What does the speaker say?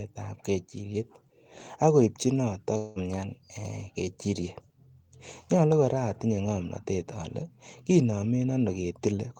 makatetab kejiriet akoibji noton komian kejiriet ,nyolu otinyee ngomnotet koraa ole kinome ono ketile